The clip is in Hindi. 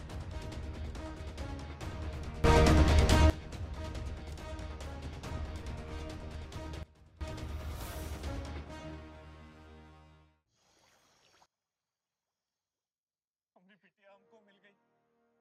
अपनी पिटिया हमको मिल गई